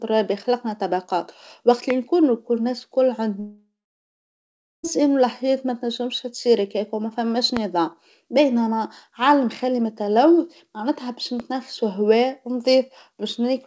ربي خلقنا طبقات، الوقت اللي نكونو الناس الكل عندنا نحس أنو الحياة ما تنجمش تصير هكاك وما ثماش نظام، بينما عالم خال من التلوث معنتها باش نتنفسو هوا نظيف باش ناكلو